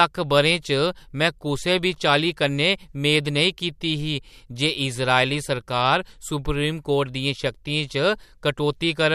लक्ख बʼरें च में कुसै बी चाल्ली कन्नै मेद नेईं कीती ही जे इज़रायली सरकार सुप्रीम कोर्ट दियें शक्तियें च कटौती